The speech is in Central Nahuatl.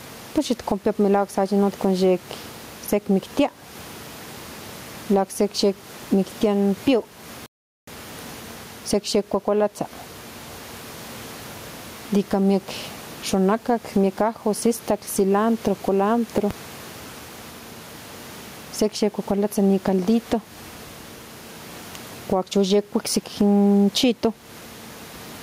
pues yikipia melahuak san yi non kon yek se miktia melahuak se yek miktia in pio se yikuakalazha nika miek xonakatl miek ajos iztakl cilantro colantro se yikuakalazha ni caldito kuak yu huiksik in chito